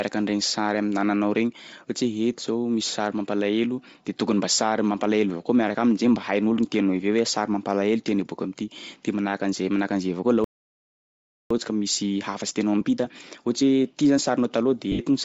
an'iregny sary amin'ananao regny ohatsy hoe eto zao misy sary mampalahelo de tokony mba sary mampalahelo avao koa miaraka aminy zay mba hain'olo ny tianao hiavia hoe sary mampalahelo tiany aboaky am'ty de manahaky an'izay manahaky an'izay avao koa laha ohatry ka misy hafatsy tianao ampita ohatry hoe ty zany sarinao taloha de eto ny